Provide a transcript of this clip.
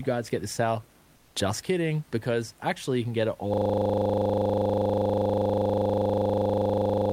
guys get the sale. Just kidding, because actually you can get it all